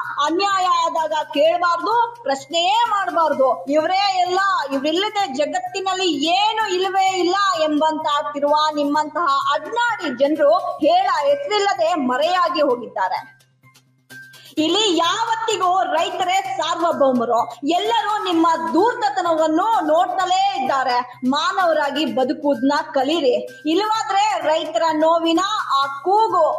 ಅನ್ಯಾಯ ಆದಾಗ ಕೇಳಬಾರ್ದು ಪ್ರಶ್ನೆಯೇ ಮಾಡಬಾರ್ದು ಇವರೇ ಎಲ್ಲ ಇವರಿಲ್ಲದೆ ಜಗತ್ತಿನಲ್ಲಿ ಏನು ಇಲ್ಲವೇ ಇಲ್ಲ ಎಂಬಂತಾಗ್ತಿರುವ ನಿಮ್ಮಂತಹ ಅಡ್ನಾಡಿ ಜನರು ಹೇಳ ಹೆಸರಿಲ್ಲದೆ ಮರೆಯಾಗಿ ಹೋಗಿದ್ದಾರೆ ಇಲ್ಲಿ ಯಾವತ್ತಿಗೂ ರೈತರೇ ಸಾರ್ವಭೌಮರು ಎಲ್ಲರೂ ನಿಮ್ಮ ದೂರ್ತತನವನ್ನು ನೋಡ್ತಲೇ ಇದ್ದಾರೆ ಮಾನವರಾಗಿ ಬದುಕುವುದನ್ನ ಕಲೀರಿ ಇಲ್ಲವಾದ್ರೆ ರೈತರ ನೋವಿನ ಆ ಕೂಗು